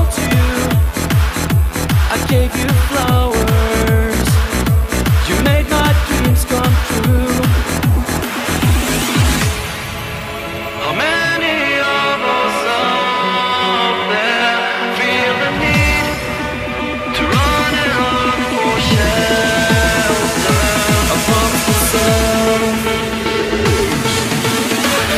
to you I gave you flowers